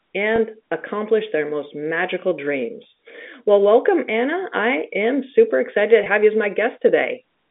and accomplish their most magical dreams. Well, welcome, Anna. I am super excited to have you as my guest today.